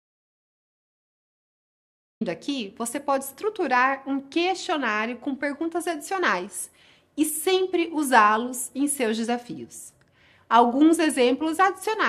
aqui, você pode estruturar um questionário com perguntas adicionais e sempre usá-los em seus desafios. Alguns exemplos adicionais